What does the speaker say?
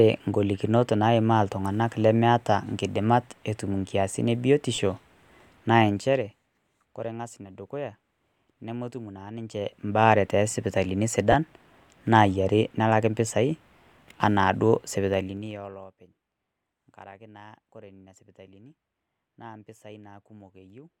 ngholikinot naimaa ltunganak lemeataa nkidimat etum nkiasin ee biotishoo naa ensheree kore ngaz nodukuyaa nomotum naa ninshee mbaare te sipitalinii sidan nayarii pelakii mpisai anaa duo sipitalini ee lopeny ngarakee naa kore nenia sipitalinii naa mpisai kumok naa eyeu